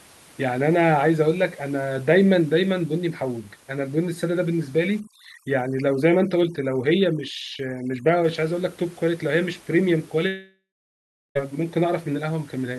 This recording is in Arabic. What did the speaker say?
يعني انا عايز اقول لك انا دايما دايما بني محوج انا البن الساده ده بالنسبه لي يعني لو زي ما انت قلت لو هي مش مش بقى مش عايز اقول لك توب كواليتي لو هي مش بريميوم كواليتي ممكن اعرف من القهوه ما كملهاش